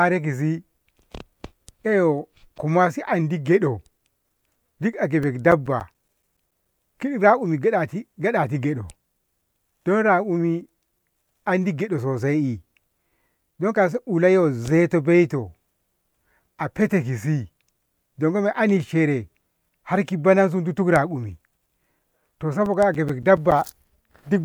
tara kisa eyo kumasi anti gyadau duk a gibeb dabba kiti rakumi gaɗati gyadau dan rakumi anti gyadau sosai eh, dan kuso ulaiyoto zateo beito a fete kisa dongo ana share har badansu ki ditu ki rakumi to saboka'a a gibeb dabba dikbo